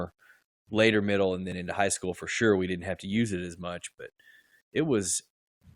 later middle and then into high school, for sure, we didn't have to use it as much. But it was